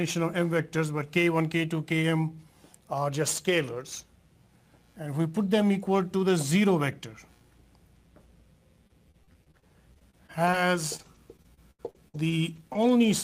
of m vectors, but k1, k2, km are just scalars. And if we put them equal to the zero vector, has the only